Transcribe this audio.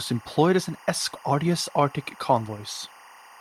employed as an escort arduous Arctic Convoys.